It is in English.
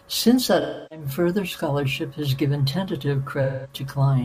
Since that further scholarship has given tentative credit to Klein.